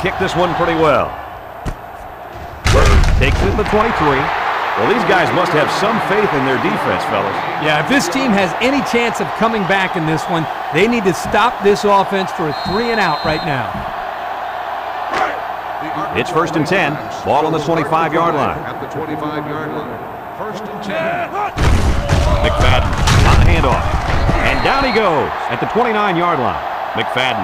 kicked this one pretty well. Takes it in the 23. Well, these guys must have some faith in their defense, fellas. Yeah, if this team has any chance of coming back in this one, they need to stop this offense for a three and out right now. It's first and 10. Ball on the 25-yard line. At the 25-yard line. First and 10. McFadden on the handoff. And down he goes at the 29-yard line. McFadden